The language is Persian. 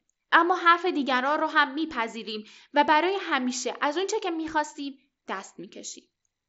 اما حرف دیگران رو هم میپذیریم و برای همیشه از اونچه که میخواستیم دست میکشیم.